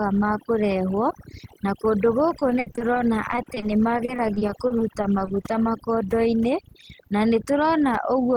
ma kũrehwo, na kũndũ gũkũ nĩtũrona atĩ nĩ mageragia kũruta maguta makondoinĩ, na nĩtũrona ũguo